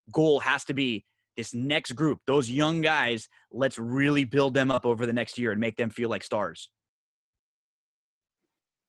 goal has to be this next group, those young guys. Let's really build them up over the next year and make them feel like stars.